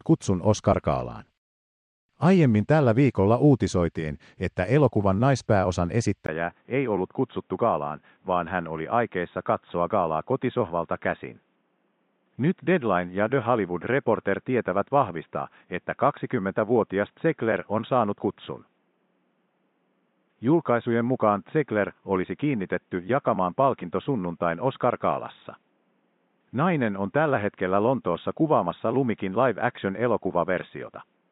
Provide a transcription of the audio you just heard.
kutsun Oscar-kaalaan. Aiemmin tällä viikolla uutisoitiin, että elokuvan naispääosan esittäjä ei ollut kutsuttu kaalaan, vaan hän oli aikeissa katsoa kaalaa kotisohvalta käsin. Nyt Deadline ja The Hollywood Reporter tietävät vahvistaa, että 20-vuotias Zegler on saanut kutsun. Julkaisujen mukaan Zegler olisi kiinnitetty jakamaan palkinto sunnuntain Oscar-kaalassa. Nainen on tällä hetkellä Lontoossa kuvaamassa Lumikin live-action elokuvaversiota.